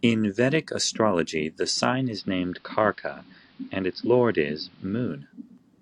In Vedic astrology the sign is named Karka and its Lord is Moon.